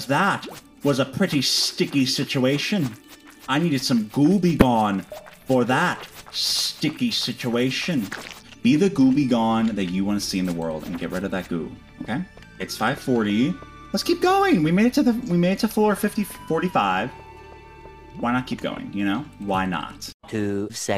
that was a pretty sticky situation. I needed some goo be gone for that sticky situation. Be the goo be gone that you want to see in the world and get rid of that goo. Okay? It's 540. Let's keep going. We made it to the we made it to floor 50 45. Why not keep going, you know? Why not? Two